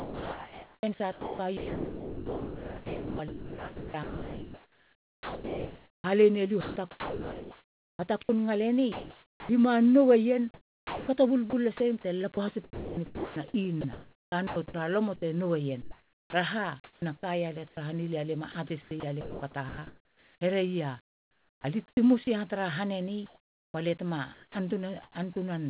moa ta ensa tego kaie rungur, mamanake moa, lia ma napin ranga ii. Ba nonei te halei nei lia u hatakun ngal. Hatakun ngal eni, lia ma noeien, lia kato bulbul laseien bate lapo hasipi negen i kopina inana. Kannou tara lomo te noeien. Taraha tina kaia lia tara han ili, lia ma atei silei aliego kato aha. Herei alia i tsimus ia tara han eni balia tema antunan antunan